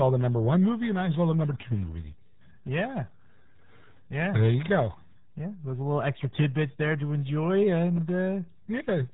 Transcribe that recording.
the number one movie and I saw the number two movie. Yeah. Yeah. So there you go. Yeah, those little extra tidbits there to enjoy, and uh, yeah,